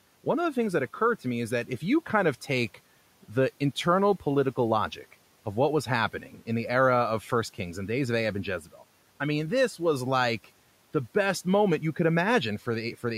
One of the things that occurred to me is that if you kind of take the internal political logic of what was happening in the era of First Kings and days of Ahab and Jezebel, I mean, this was like the best moment you could imagine for the for the